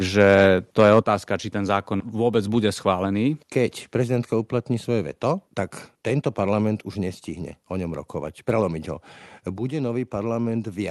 Takže to je otázka, či ten zákon vôbec bude schválený. Keď prezidentka uplatní svoje veto, tak tento parlament už nestihne o ňom rokovať, prelomiť ho. Bude nový parlament